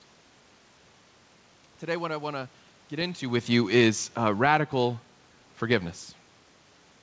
Today, what I want to get into with you is uh, radical forgiveness.